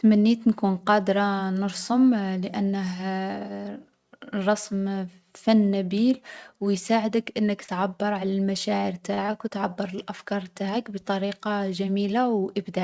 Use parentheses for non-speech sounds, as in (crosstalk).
تمنيت نكون قادرة نرسم لأنه (hesitation) الرسم فن نبيل و يساعدك أنك تعبّر على المشاعر نتاعك و تعبّر الأفكار نتاعك بطريقة جميلة و